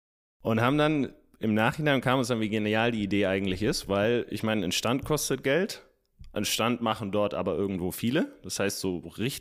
Und haben dann im Nachhinein kam uns dann, wie genial die Idee eigentlich ist, weil ich meine, ein Stand kostet Geld, ein Stand machen dort aber irgendwo viele. Das heißt, so richtig